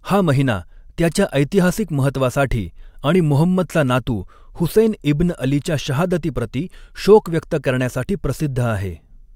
हा महिना त्याच्या ऐतिहासिक महत्वासाठी आणि मुहम्मदचा नातू हुसैन इब्न अलीच्या शहादतीप्रति शोक व्यक्त करण्यासाठी प्रसिद्ध आहे.